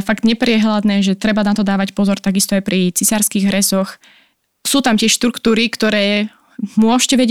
fakt nepriehľadné, že treba na to dávať pozor takisto aj pri cisárskych hresoch. Sú tam tie štruktúry, ktoré môžete